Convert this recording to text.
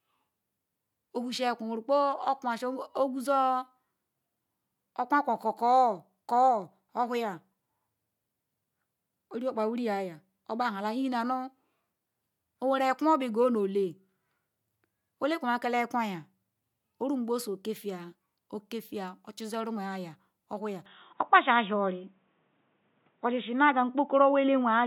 ovusiekwa oweru kpo okusasi ovuzuo okwa kokokoo muhuyia, orukpa wuriyam ogbaha ogbahala ihena nu oweru ekwa obigu olele. ole kpamakala ekwayam oro-egbe osu-eke fiyia okpaza ejor-ori. ozizi nu aga nkpokoro owu ele nweasi